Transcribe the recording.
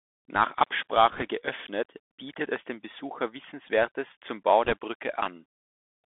Nach Absprache geöffnet, bietet es dem Besucher Wissenswertes zum Bau der Brücke an.